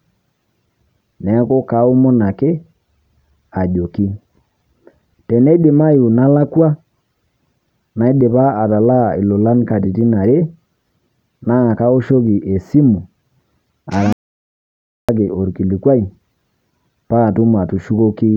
Neeku kaomoon ake ajooki. Tene diimayu naalakwa naidipaaa atalaa elolan nkatitin are naa kaoshokii esimu arashu asiraaki olkilikwai paa atuum atushukoki